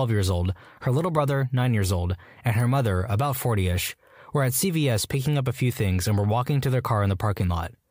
years old, her little brother, 9 years old, and her mother, about 40 ish, were at CVS picking up a few things and were walking to their car in the parking lot.